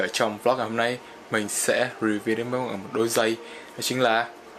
ở trong vlog ngày hôm nay Mình sẽ review đến mọi người một đôi giày Đó chính là